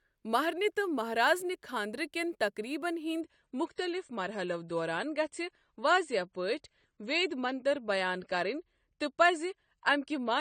مہرِنہِ تہٕ مہرازنہِ خانٛدٕرکٮ۪ن تقریٖبَن ہٕنٛدۍ مُختلِف مرحلَو دوران گژھہِ واضح پٲٹھۍ وید منتَر بیان کرٕنۍ تہٕ پزِ امکہِ